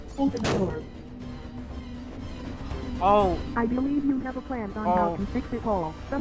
Open the door. Oh. I believe you have a plan on oh. how to oh. fix it all.